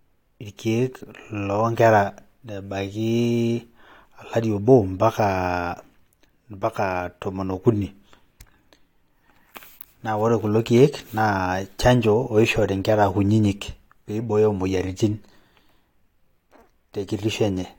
irkeek loonkera ebaiki olari obo mpaka tomon okuni naa ore kulo keek naa chanjo oishori inkera kunyinyi pee eibooyo imoyiaritin tekitisho enye.